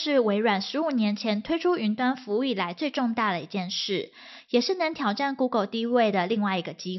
是微软十五年前推出云端服务以来最重大的一件事，也是能挑战 Google 地位的另外一个机